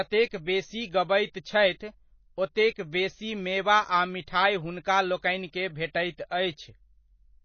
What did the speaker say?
जतेक बेसी गबैत छथि, ओतेक बेसी मेवा आ मिठाइ हुनका लोकनिकेँ भेटैत अछि।